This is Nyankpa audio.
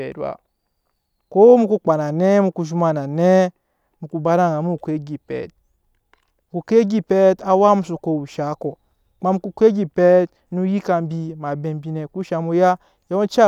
pɛt ba ko mu ko kpa na nɛ mu ko zhoma na nɛ mu ko ba ed'aŋ mu ko egya epɛt, mu ko egya epɛt awa mu soko wushaa kɔ kuma mu ko ko egya epɛt no yika mbi em'abe mbi nɛ eŋke shaŋ mu ya yawanci